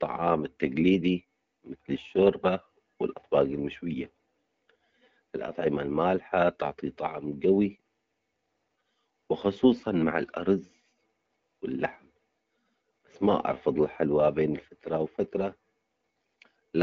بالطعام التقليدي مثل الشوربة والأطباق المشوية، الأطعمة المالحة تعطي طعم قوي وخصوصًا مع الأرز واللحم، بس ما أرفض الحلوى بين فترة و فترة،